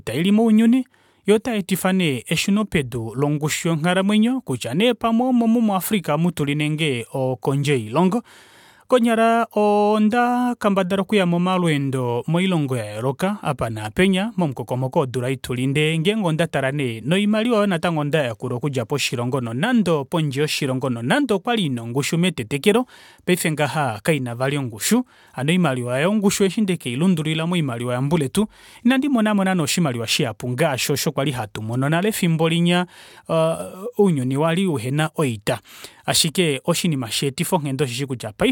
ili mounyuni yoo otayeetifa nee eshunopedu longushu yonghalamwenyo kutya nee pamwe omomu mu africa omu tuli ile okondje yoilongo konyala onda kendabala okuya momalweendo moilongo yayooloka apa naapenya momukokomoko wodula ei tuli ndee ngenge ondatale nee noimaliwa aayo ndayakula okudja koshilongo nonande pondje yoshilongo nonande okwali ina ongushu metetekelo paife ngaha kaina vali ongushu hano oimaliwa aayo ongushu eshi ndeke ilundululila moimaliwa yambuletu ina ndimonamo naana oshimaliwa shihapu ngaashi osho kwali hatu mono nale efimbo linya aa ounyuni wali uhena oita ashike oshinima sheetifa onghenda osheshi kutya paife